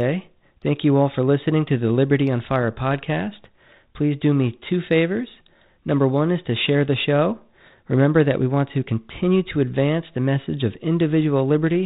today. Thank you all for listening to the Liberty on Fire podcast. Please do me two favors. Number one is to share the show. Remember that we want to continue to advance the message of individual liberty,